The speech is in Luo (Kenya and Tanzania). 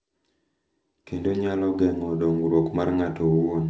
Kendo nyalo geng’o dongruok mar ng’ato owuon.